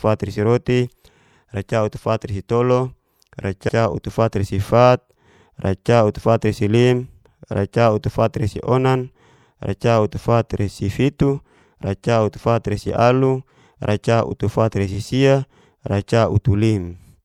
utufatresiroti, racautufatresitolu racautufatresifat, racautufatresilim, racautufatresionan, racautufatresifitu, racautufatresialu, racautufatresi. racautulim,